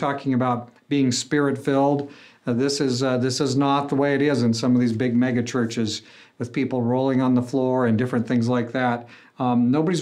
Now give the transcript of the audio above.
talking about being spirit filled uh, this is uh, this is not the way it is in some of these big mega churches with people rolling on the floor and different things like that. Um, nobody's